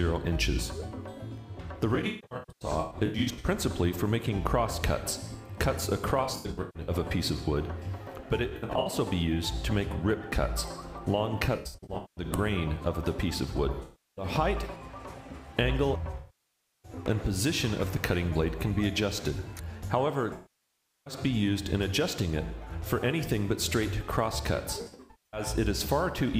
inches. The radial arm saw is used principally for making cross cuts, cuts across the grain of a piece of wood, but it can also be used to make rip cuts, long cuts along the grain of the piece of wood. height, angle, and position of the cutting blade can be adjusted. However, must be used in adjusting it for anything but straight crosscuts, as it is far too